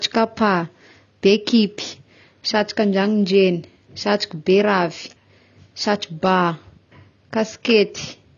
satroka pà, bekipy, satroka andragnondregna, satroka beravy, satro bà, kaskety.